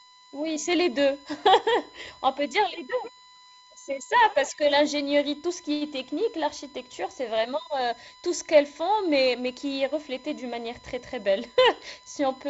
Oui, c'est les deux. On peut dire C'est ça, parce que l'ingénierie, tout ce qui est technique, l'architecture, c'est vraiment euh, tout ce qu'elles font, mais, mais qui est reflété d'une manière très très belle, si on